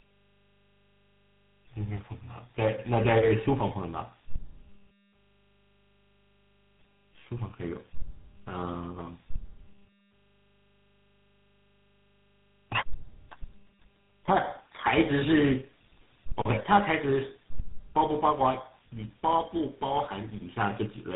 应该碰不到。在那在书房碰得到，书房可以有。嗯、它的材质是 OK，它的材质是包不包括以包不包含以下这几